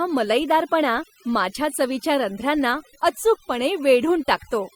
मलईदारपणा माझ्या चवीच्या रंध्रांना अचूकपणे वेढून टाकतो.